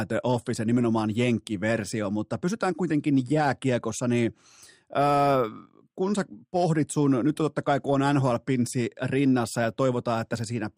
The Office, nimenomaan Jenkki-versio, mutta pysytään kuitenkin jääkiekossa, niin ää, kun sä pohdit sun, nyt totta kai kun on nhl pinsi rinnassa ja toivotaan, että se siinä